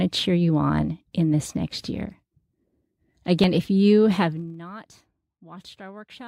to cheer you on in this next year. Again, if you have not watched our workshop,